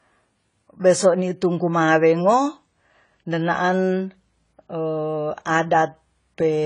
beso ni tungkuma wengo nenaan adat pe